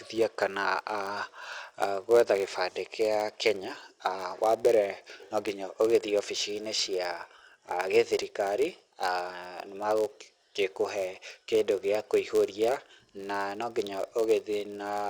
kana gwetha gĩbandĩ gĩa Kenya, wa mbere nonginya ũgĩthiĩ wabici-inĩ cia gĩthirikari nĩmagũgĩkũhe kĩndũ gĩa kũihũria na no nginya ũgĩthie na